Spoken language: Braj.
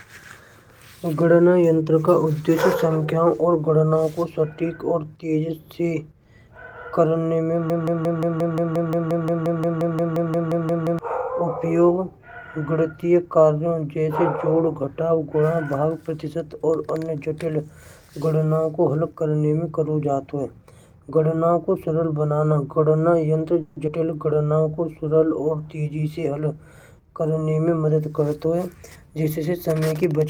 गड़ना यंत्र का उद्देश्य सांख्याँ और गड़नों को सटीक और तेजी से करने में उपयोग गणित कार्य। जैसे जोड़ घटाव गुण भाग प्रतिष्ठा और अन्य चतुर गणनाओं को अलग करने में करों जातो ल है। गणनाओं को सरल बनाना यंत्र, जटिल गड़नाों को सरल और तेज़ी से हल करने में मदद करतो है। किसी से चलाने की बचत